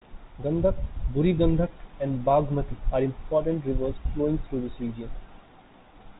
Gandak, Burhi Gandak and Baghmati are important rivers flowing through this region.